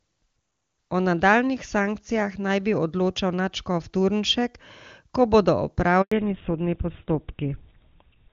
O nadaljnjih sankcijah naj bi odločal nadškof Turnšek, ko bodo opravljeni sodni postopki.